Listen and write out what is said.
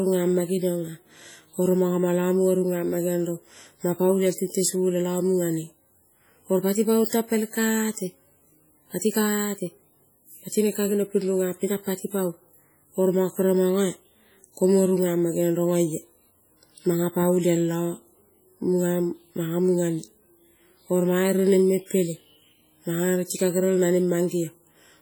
rungeama ngeniongea, oro mongo mongolo mungo rungaman manga pa olial tente solelo manga ninraga neng. Oro pati paong teng kaeate, pati neng ka ngeniong ping ningea peleng pati paong oro mongo kere mongo ea ko mongo ningama geniong rong oia manga pa olial lo manga mungane. Oro manga ere neng meng peleng manga ere ti ka gerel naneng mangeiong,